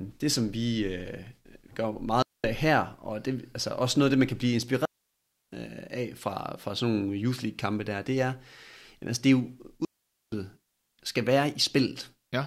det, som vi øh, gør meget af her, og det, altså også noget af det, man kan blive inspireret øh, af fra, fra sådan nogle Youth League-kampe der, det er, jamen, altså, det er jo, udgangspunktet skal være i spillet. Ja.